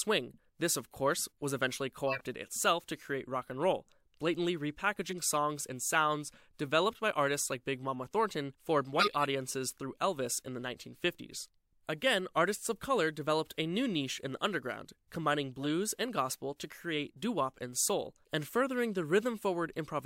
swing. This of course was eventually co-opted itself to create rock and roll, blatantly repackaging songs and sounds developed by artists like Big Mama Thornton for white audiences through Elvis in the 1950s. Again, artists of color developed a new niche in the underground, combining blues and gospel to create doo wop and soul, and furthering the rhythm forward